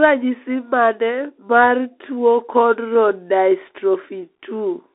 ranyisi mane mar tuo Cone rod dystrophy 2?